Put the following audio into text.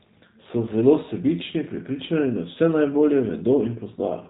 So zelo sebični, prepričani, da vse najbolje vedo in poznajo.